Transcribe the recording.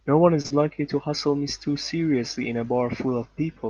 Noone is likely to hassle me too seriously in a bar full of people,